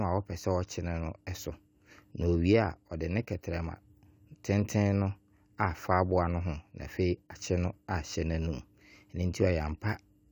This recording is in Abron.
a ɔpɛ sɛ ɔkye no ne so. Na ɔwie a, ɔde ne tɛkyerɛma tenten no afa aboa no ho na afei akye no ahyɛ n'ano mu. Ɛno nti